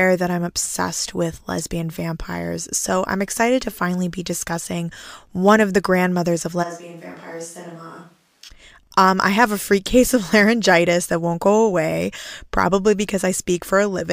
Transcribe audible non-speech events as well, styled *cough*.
that I'm obsessed with lesbian vampires, so I'm excited to finally be discussing one of the grandmothers of lesbian vampire cinema. Um, I have a freak *laughs* case of laryngitis that won't go away, probably because I speak for a living,